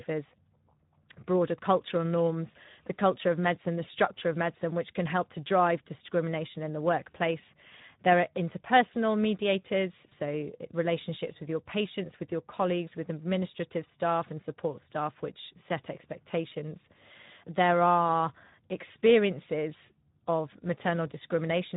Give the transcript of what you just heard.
drivers broader cultural norms, the culture of medicine, the structure of medicine, which can help to drive discrimination in the workplace. There are interpersonal mediators, so relationships with your patients, with your colleagues, with administrative staff and support staff, which set expectations. There are experiences of maternal discrimination,